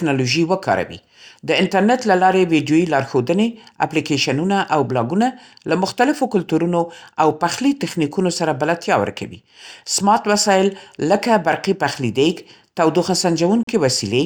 ټیکنالوژي وکاروي. د انټرنټ له لارې ویډیويي لارښودنې، اپلیکیشنونه او بلاګونه له مختلفو کلتورونو او پخلي تخنیکونو سره بلدتیا ورکوي. سمارټ وسایل لکه برقي پخلي دیګ، تودوخه سنجونکې وسیلې